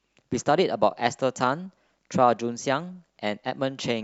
we studied about Esther Tan Chua Joon Siang and Edmund Cheng